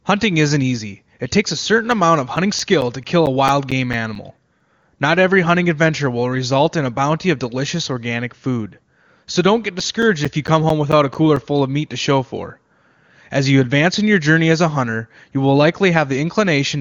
Hunting isn't easy. It takes a certain amount of hunting skill to kill a wild game animal. Not every hunting adventure will result in a bounty of delicious organic food. So don't get discouraged if you come home without a cooler full of meat to show for. As you advance in your journey as a hunter, you will likely have the inclination